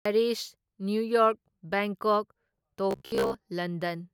Paris, New York, Bangkok, Tokyo, London.